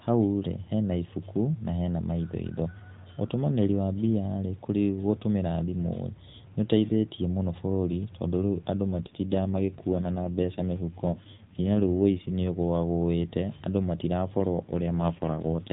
hau rĩ, hena ibuku na hena tũindo. Ũtũmanĩri wa mbia rĩ gũtũmĩra thimũ rĩ, nĩ ũteithĩtie mũno bũrũri, tondũ rĩu andũ matitindaga magĩkua mbeca mũhuko, nginya rĩu ũici nĩ ũgũwagũĩte, andũ matiraborwo ũrĩa maboragwo